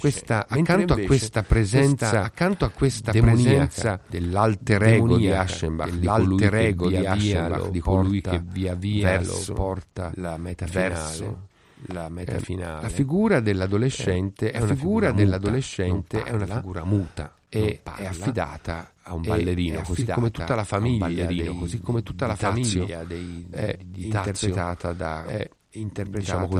scena. Mentre invece questa, accanto a questa presenza demoniaca dell'alter ego di Aschenbach, di colui che via via lo porta verso la meta finale, eh, la figura dell'adolescente è una figura muta, non parla e è affidata a un ballerino, così come tutta la famiglia dei, di, di, Tazio è interpretata da, diciamo così,